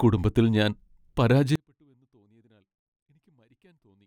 കുടുംബത്തിൽ ഞാൻ പരാജയപ്പെട്ടുവെന്ന്